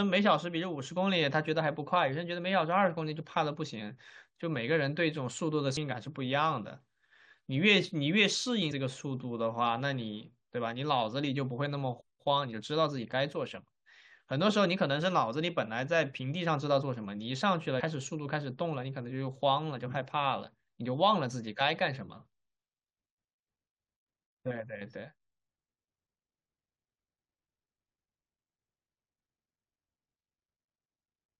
每小时比这五十公里他觉得还不快，有些人觉得每小时二十公里就怕的不行，就每个人对这种速度的适应感是不一样的。你越你越适应这个速度的话，那你对吧？你脑子里就不会那么慌，你就知道自己该做什么。很多时候你可能是脑子里本来在平地上知道做什么，你一上去了，开始速度开始动了，你可能就慌了，就害怕了，你就忘了自己该干什么了对对对，